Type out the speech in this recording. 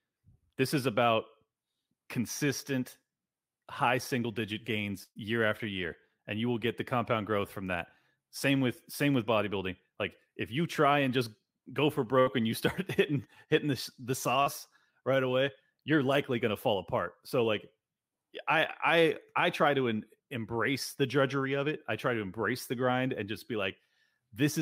this is about consistent high single digit gains year after year and you will get the compound growth from that. Same with same with bodybuilding. Like if you try and just go for broke and you start hitting hitting the, the sauce right away, you're likely going to fall apart. So like I I I try to en- embrace the drudgery of it. I try to embrace the grind and just be like, this